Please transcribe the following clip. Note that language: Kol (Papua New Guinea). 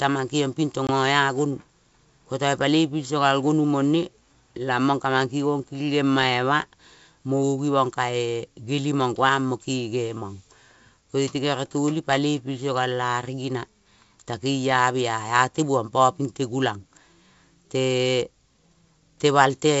tamang kengion ping tongo eea gonu, ko ta i paloi pilso ngal gonu mong lamong ka mang kingong kingelva e-va, mo ungi vong ka-ee ngeling vong kuang vo kenge, vong koi te kere toli paloi pilso ngal ea nina ta keia mve e-a a tevuong po pi te gulang, tee teval te